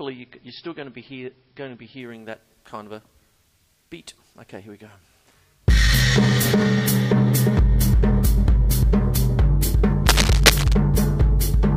you, are still going to be here, going to be hearing that kind of a beat. Okay, here we go.